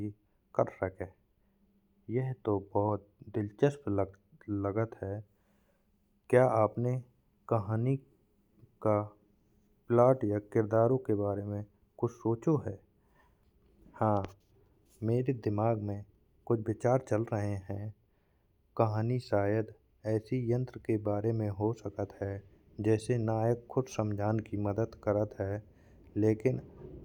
भी कर सके यह तो बहुत दिलचस्प लगत है। क्या अपने कहानी का प्लॉट या किरदारों के बारे में कुछ सोचो है। हाँ मेरे दिमाग में कुछ विचार चल रहे हैं कहानी शायद ऐसी यंत्र के बारे में हो सकत है। जैसे नायक खुद समझण की मदद करद है लेकिन